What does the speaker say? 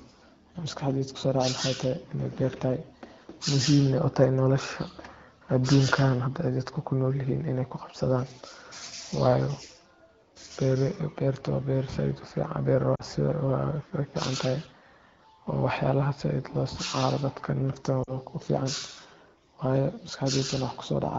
.maskaxdeyda waxa kusodacay maxay tahay inay beer tahay muhiim neh u tahay nolosha adunkan haada ay dadka ku nolyihin inay kuqabsadn wayo beerta wa beer sait u fican oo wax yalaha dadka sait loo isticmaalo dadka naftoda ku fican wayo maskaxdeyda neh waxa kusodacayo